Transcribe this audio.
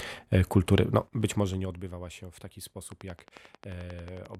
kultury, no, być może nie odbywała się w taki sposób, jak